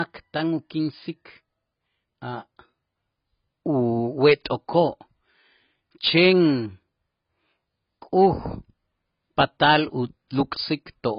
mak tan ukinsik a' uwet'okoo' chen k'uj patal uluk'sik